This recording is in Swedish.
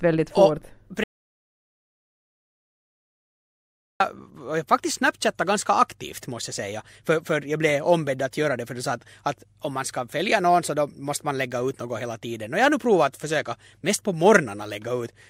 väldigt fort. Och, börjat jag faktiskt snapchatta ganska aktivt måste jag säga. För, för jag blev ombedd att göra det för du sa att, att om man ska följa någon så då måste man lägga ut något hela tiden. Och jag har nu provat att försöka mest på morgnarna lägga ut